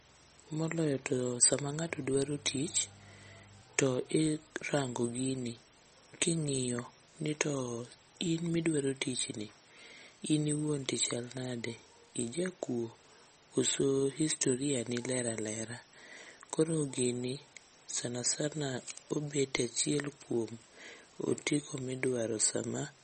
moloyo to sama ng'ato dwaro tich. To irango gini king'iyo ni to in midwaro tich ni, in iwuon to ichal nade? Ijakuo koso historia ni ler alera? Koro gini sana sana obet achiel kuom otiko midwaro sama